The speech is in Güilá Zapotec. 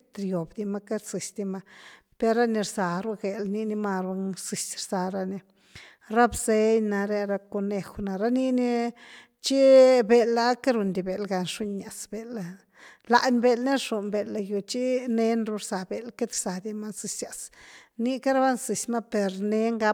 riob di ma queity z´hz di ma, per ra ni rza ru gel, ni zëzy rza ra ni, ra bzeny nare, ra conej’w ra nini, tchi nii ni, beld queity run dibeld gam rxunias, lany beld ni rxuny beld lo gyu tchi nen ru rza beld, queity rza di ma zëzyas, rni caraba zëzy ma per nen gap